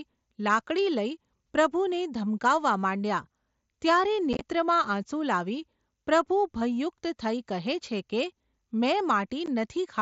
લાકડી લઈ, પ્રભુને ધમકાવવા માંડ્યા ત્યારે નેત્રમાં આંસુ લાવી પ્રભુ ભયયુક્ત થઈ કહે છે કે, મેં માટી નથી